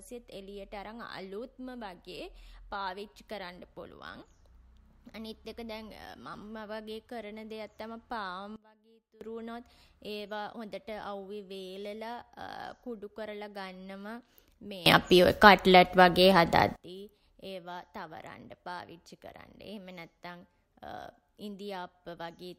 දවසෙත් එළියට අරන් අලුත්ම වගේ පාවිච්චි කරන්ඩ පුළුවන්. අනිත් එක දැන් මම වගේ කරන දෙයක් තමයි පාන් වගේ ඉතුරු වුණොත් ඒවා හොඳට අව්වේ වේලලා කුඩු කරලා ගන්නවා මේ අපි ඔය කට්ලට් වගේ හදද්දී ඒවා තවරන්ඩ පාවිච්චි කරන්ඩ. එහෙම නැත්තන් ඉඳිආප්ප වගේ